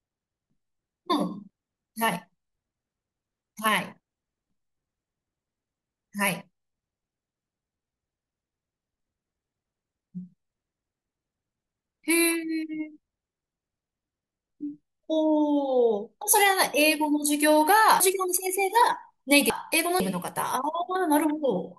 うん。はい。はい。はい。へえ。おー。それは英語の授業が、英語の授業の先生がネイティブの方。ああ、なるほど。